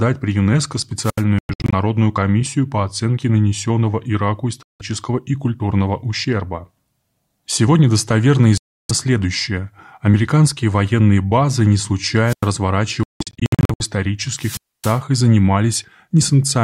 при ЮНЕСКО специальную международную комиссию по оценке нанесенного Ираку исторического и культурного ущерба. Сегодня достоверно следующее. Американские военные базы не случайно разворачивались именно в исторических и занимались